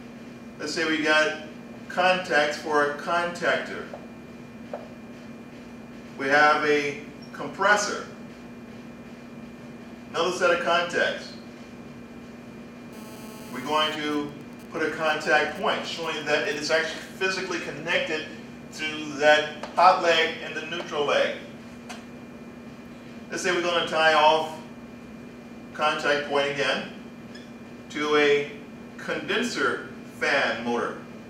Let's say we got contacts for a contactor. We have a compressor. Another set of contacts. We're going to put a contact point showing that it is actually physically connected to that hot leg and the neutral leg. Let's say we're going to tie off contact point again to a condenser fan motor.